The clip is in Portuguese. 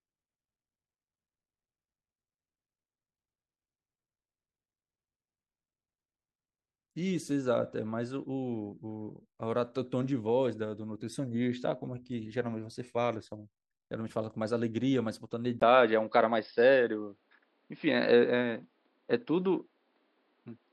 Isso, exato. É mais o, o, o, a ora- o tom de voz da- do nutricionista, ah, como é que geralmente você fala, são, geralmente fala com mais alegria, mais espontaneidade, é um cara mais sério. Enfim, é, é, é é tudo.